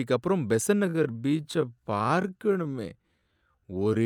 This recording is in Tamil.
போட்டிக்கப்புறம் பெசன்ட் நகர் பீச்ச பார்க்கணுமே, ஒரே